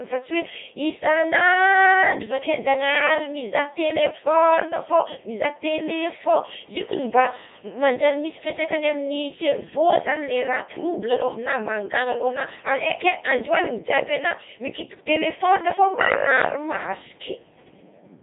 fa tsy oe isanandro vakin-janahary mizaha telefoné fô miza telé fô izy ko mba manjary misy fiatraikany amign'ny servo zagny le raha trobla lohagnao ka mangana lohana aeke andro aligna mijaly ana mikitike telefogné fô marary maso ke.